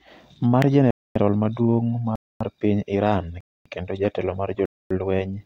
mar jenerol maduong’ mar piny Iran kendo jatelo mar jolweny